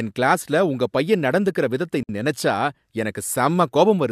என் கிளாஸ்ல உங்க பையன் நடந்துக்கற விதத்தை நினைச்சா எனக்கு செம்ம கோபம்